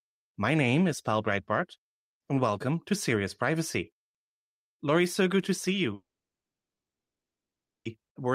My name is Paul Breitbarth, and welcome to Serious Privacy. Lori, so good to see you. we were